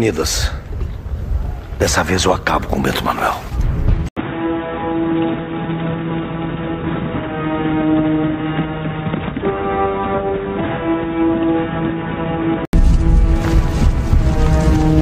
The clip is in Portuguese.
reunidas. Dessa vez eu acabo com Bento Manuel.